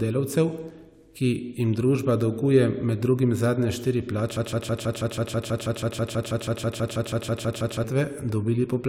delavcev, ki jim družba dolguje med drugim zadnje štiri plače, terjatve dobili